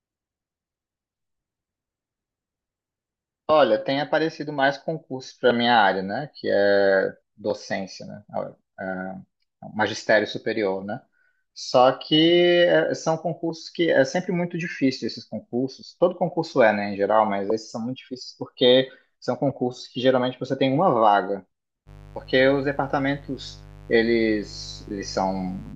Olha, tem aparecido mais concursos para minha área, né? Que é docência, né? ah, ah, Magistério superior, né? Só que eh, são concursos que é sempre muito difícil esses concursos. Todo concurso é, né, em geral, mas esses são muito difíceis porque são concursos que geralmente você tem uma vaga, porque os departamentos eles, eles são